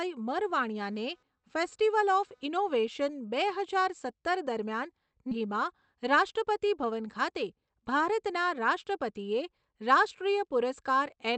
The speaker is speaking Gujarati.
મરવાણિયાને ફેસ્ટિવલ ઑફ ઇનોવેશન બે હજાર સત્તર દરમિયાન દિલ્હીમાં રાષ્ટ્રપતિ ભવન ખાતે ભારતના રાષ્ટ્રપતિએ રાષ્ટ્રીય પુરસ્કાર